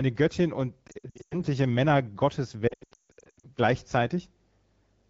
eine Göttin und die, äh, die sämtliche Männer Gottes gleichzeitig?